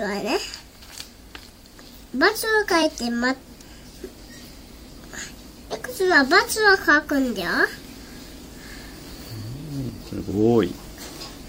はね×を書いてま X は×を書くんだよすごい